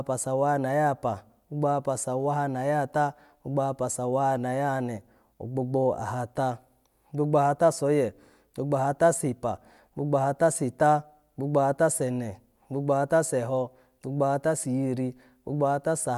ahapa sawahane ayahapa, gbogbo ahapa sawahane ayahata, gbogbo ahapa sawahane ayahane, gbogbo ahata, gbogbo ahata soye, gbogbo ahata sepa, gbogbo ahata seta, gbogbo ahata sene, gbogbo ahata seho, gbogbo ahata sihiri, gbogbo ahata